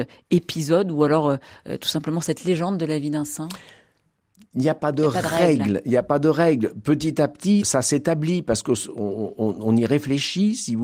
épisode ou alors tout simplement cette légende de la vie d'un saint il n'y a pas de, règle. Il n'y a pas de règle. Petit à petit, ça s'établit parce que on, y réfléchit, si vous